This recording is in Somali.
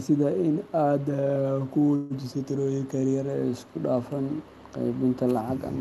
sida in aad ku muujiso tirooyinka yaryar ee isku dhafan, qaybinta lacag, ama